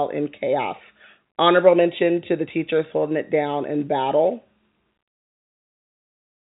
in chaos. Honorable mention to the teachers holding it down in battle.